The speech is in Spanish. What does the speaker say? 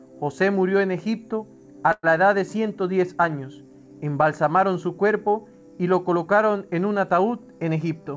José murió en Egipto a la edad de 110 años, embalsamaron su cuerpo y lo colocaron en un ataúd en Egipto.